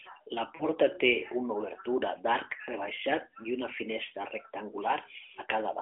La porta té una obertura d'arc rebaixat i una finestra rectangular a cada